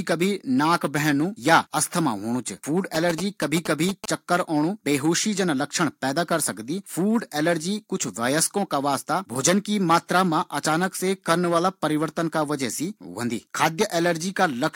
होण वाली एलर्जी मा कभी कभी चक्कर औनू सांस फूलनू भी च। भोजन की मात्र मा अचानक से होण वाला परिवर्तन का वजे सी भी ह्वे